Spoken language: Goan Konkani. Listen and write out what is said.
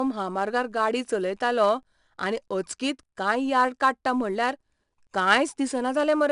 म्हामार्गार गाडी चलयतालों आनी अचकीत कांय यार्ड काडटा म्हटल्यार कांयच दिसना जालें